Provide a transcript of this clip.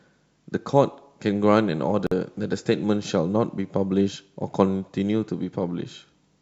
the Court can grant in an order that the statement shall not be published or continue to be published